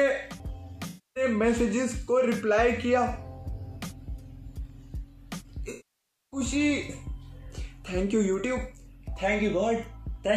messages को reply किया खुशी thank you YouTube thank you God thank